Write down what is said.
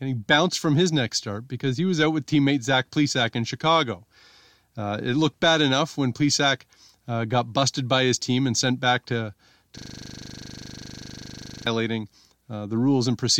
getting bounced from his next start because he was out with teammate Zach Plesac in Chicago. Uh, it looked bad enough when Plesac uh, got busted by his team and sent back to, to violating uh, the rules and